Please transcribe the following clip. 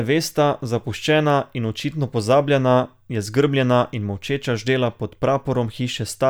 nevesta, zapuščena in očitno pozabljena, je zgrbljena in molčeča ždela pod praporom hiše